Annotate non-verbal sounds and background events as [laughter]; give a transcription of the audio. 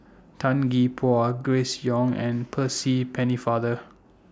Tan Gee Paw Grace Young and [noise] Percy Pennefather